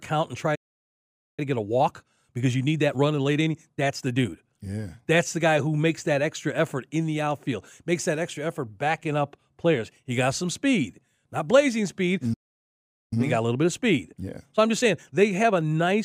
count and try to get a walk because you need that run and late inning, that's the dude. Yeah. That's the guy who makes that extra effort in the outfield, makes that extra effort backing up players. He got some speed. Not blazing speed, mm-hmm. they got a little bit of speed. Yeah. So I'm just saying they have a nice